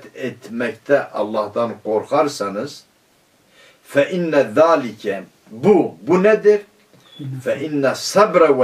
etmekte Allah'tan korkarsanız فَاِنَّ ذَٰلِكَ Bu, bu nedir? فَاِنَّ sabra